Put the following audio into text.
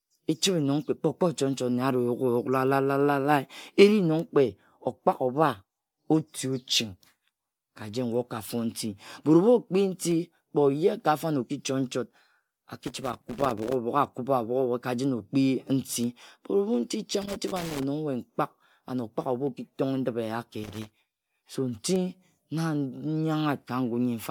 Nti na ndi ejun nji atama kpe bhak ebhib nyi nne ka ngun nyi ebha-no. Ebhu nti changha onyin oyim kpe-jum. Ekpi nnenkae nyo akpi abhon. Nong akpi amo abhon ama. na ndum owe, ndum owe okpat oyeye, nti chang ye mma akikin anyanghe abhom. Abe amaghe abhom na nkae. Nkae anyo achime echoe abhom aji-afo. nong achime echoe abhon aji, akene akepe ka nti chang